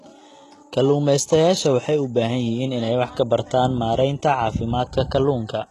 Kalumestayasha waxay u baahan yihiin inay wax ka bartaan maareynta caafimaadka kalluunka.